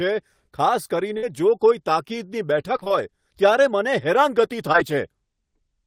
છે, ખાસ કરીને જો કોઈ તાકીદની બેઠક હોય ત્યારે, મને હેરાનગતિ થાય છે.